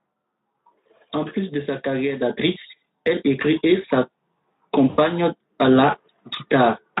En plus de sa carrière d'actrice, elle écrit et s'accompagne à la guitare.